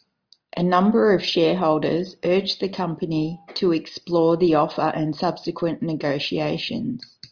A number of shareholders urged the company to explore the offer and subsequent negotiations.